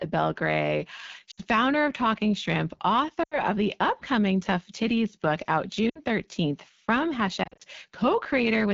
Belgray, founder of Talking Shrimp, author of the upcoming Tough Titties book out June 13th from Hachette, co creator